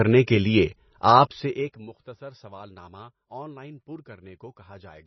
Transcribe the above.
کرنے کے لیے، آپ سے ایک مختصر سوالنامہ آن لائن پُر کرنے کو کہا جائے